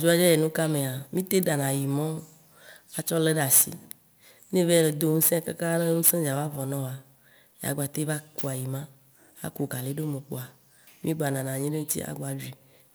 dzo ayi nuka mea, mì tem ɖana ayi mɔwo, atsɔ le ɖe asi. Ne eva yi le do ŋsẽ kaka ŋsɛ̃ dza va vɔ nɔwoa, ya gba tem va ku ayi ma, aku gali ɖe eme kpoa, mì gba nana anyi ɖe ŋti agba ɖui.